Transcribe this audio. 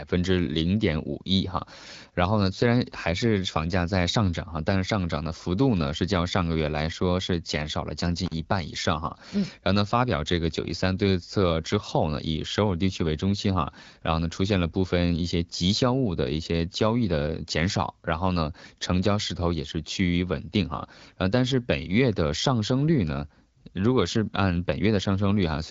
分之零点五一哈。然后呢，虽然还是房价在上涨哈，但是上涨的幅度呢，是较上个月来说是减少了将近一半以上哈。嗯。然后呢，发表这个九一三对策之后呢，以首尔地区为中心哈，然后呢，出现了部分一些急销物的一些交易的减少，然后呢，成交势头也是趋于稳定哈。呃，但是本月的上升率呢？如果是按本月的上升率哈，虽